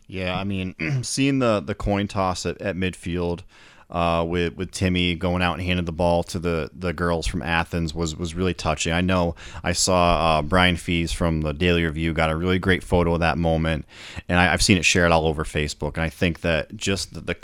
Yeah, I mean, seeing the the coin toss at, at midfield uh, with with Timmy going out and handing the ball to the the girls from Athens was was really touching. I know I saw uh, Brian Fees from the Daily Review got a really great photo of that moment, and I, have seen it shared all over Facebook. And I think that just the, the